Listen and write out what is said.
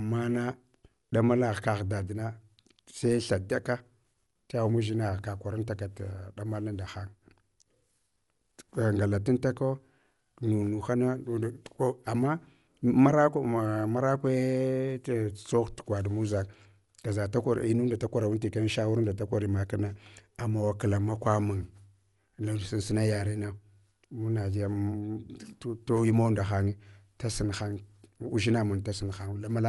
ammana ɗama lagh kagh dadna sai thadaka taghan mudʒinagh ka kwarantaka ta ɗamal nda hang. Ngalatuntaka mumuhana, ama mavakwe marakwe tsogh tugwaɗ muʒan. Gaz. a inunda da kwara wanti, shawarunda da kori makunna, ammawa kla makwamuye nech sunsuna yarena titimawa nda hanye dasunhan udʒina mun da sunhan damalamuna